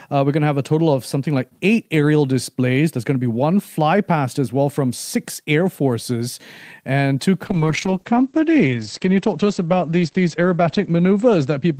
uh, we're going to have a total of something like eight aerial displays. There's going to be one fly past as well from six air forces and two commercial companies. Can you talk to us about these, these aerobatic maneuvers that people